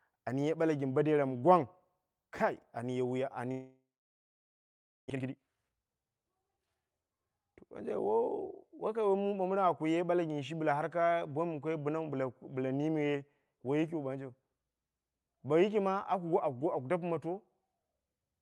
an ye ɓala gin bo dera mi gwang, kai an ye wuya, kindi kindi. To ɓanje wo kai wai mu ɓambiram aka ye ɓala gin shi bla har ka boi mi woi kai binau bla nine ye, woi yikiu banje. Bo yiki ma aku dapima to?